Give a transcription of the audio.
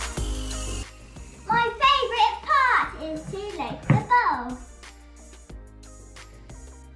My favourite part is to lick the bowl.